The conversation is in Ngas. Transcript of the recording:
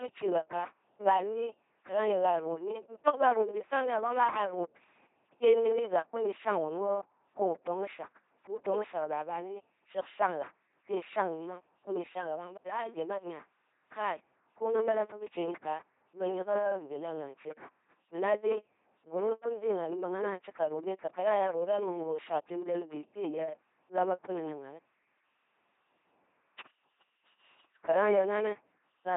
bɨ ce ngha ka, ɓa ni kaɗang ye gha ròt nyi. Pak ɓa ròt mbi sasr kɨni kaɓang, ɓa ròt en kɨni gak, ko nyɨ shang nwùn ko wù tong kɨ shak. Wu tong kɨ shak ɗa ɓa ni shɨk shang nyɨ, ko nyɨ shang ngha ɓang. Ɓe lɨ te, gyemat nyà, ko nga met nga pi bɨ ce nyɨ ka ɓe nyɨ kɨ mbì leng-lèng ce ka. Mɨna dei, gurm kɨ pɨn bi ngan, ɓe nga cika ròt kɨnɨ ka. Kaɗa ròtɗan, ɓe mù ròtshàk ncɨn ɗel ye gha met pɨn kɨni nganɨ. Kaɗang ye nganɨ nga